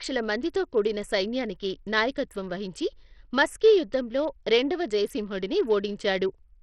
లక్షల మందితో కూడిన సైన్యానికి నాయకత్వం వహించి మస్కి యుద్ధంలో రెండవ జయసింహుడిని ఓడించాడు.